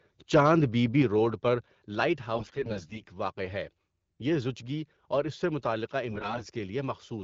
علاقےچاند Bibi road پر lighthouse کے نزدیک واقع ہے یہ زچگی اور اس سے متعلقہ امراض کے لیے مخصوص